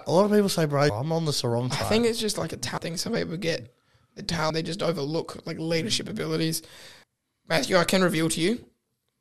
a lot of people say Brayshaw. I'm on the Serong train. I think it's just like a talent thing. Some people get the talent and they just overlook like leadership abilities. Matthew, I can reveal to you